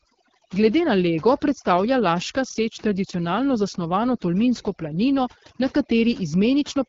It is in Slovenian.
Glede na lego predstavlja Laška seč tradicionalno zasnovano tolminsko planino, na kateri izmenično